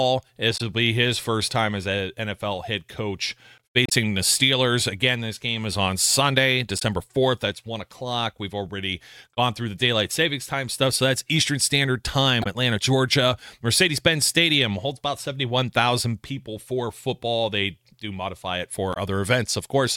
This will be his first time as an NFL head coach facing the Steelers. Again, this game is on Sunday, December 4th. That's 1 o'clock. We've already gone through the daylight savings time stuff. So that's Eastern Standard Time, Atlanta, Georgia. Mercedes Benz Stadium holds about 71,000 people for football. They do modify it for other events. Of course,